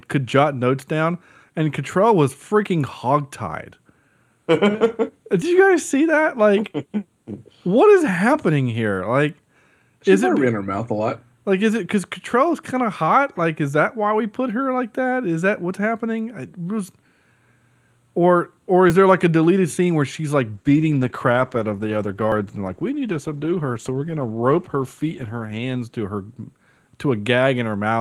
could jot notes down? and Cattrall was freaking hogtied. Did you guys see that? Like, what is happening here? Like, is it in her mouth a lot? Like, is it because Cattrall is kind of hot? Like, is that why we put her like that? Is that what's happening? I was, or or is there like a deleted scene where she's like beating the crap out of the other guards and like we need to subdue her, so we're gonna rope her feet and her hands to her to a gag in her mouth